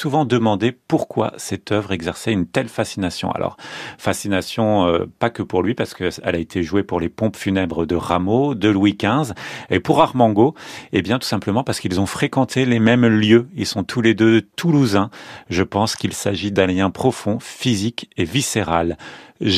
souvent demandé pourquoi cette œuvre exerçait une telle fascination. Alors, fascination euh, pas que pour lui, parce qu'elle a été jouée pour les pompes funèbres de Rameau, de Louis XV, et pour Armango, eh bien tout simplement parce qu'ils ont fréquenté les mêmes lieux. Ils sont tous les deux toulousains. Je pense qu'il s'agit d'un lien profond, physique et viscéral.